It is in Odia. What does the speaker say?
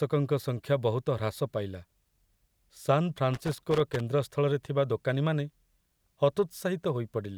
ଦର୍ଶକଙ୍କ ସଂଖ୍ୟା ବହୁତ ହ୍ରାସ ପାଇଲା, ସାନ ଫ୍ରାନ୍‌ସିସ୍କୋର କେନ୍ଦ୍ରସ୍ଥଳରେ ଥିବା ଦୋକାନୀମାନେ ହତୋତ୍ସାହିତ ହୋଇପଡ଼ିଲେ।